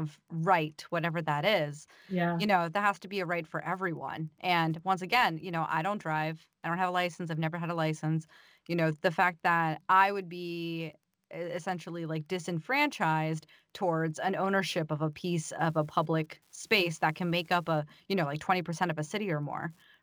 of right, whatever that is. Yeah. You know, there has to be a right for everyone. And once again, you know, I don't drive. I don't have a license. I've never had a license you know the fact that i would be essentially like disenfranchised towards an ownership of a piece of a public space that can make up a you know like 20% of a city or more